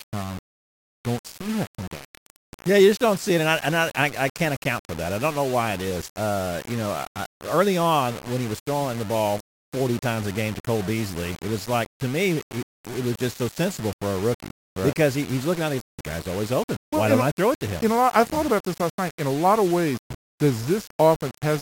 time don't see that from Dak at this point. Yeah, you just don't see it, and I and I, I, can't account for that. I don't know why it is. Uh, you know, I, early on when he was throwing the ball forty times a game to Cole Beasley, it was like to me it, it was just so sensible for a rookie right. because he, he's looking at it, the guy's always open. Well, why don't a, I throw it to him? In a lot, I thought about this last night. In a lot of ways, does this offense has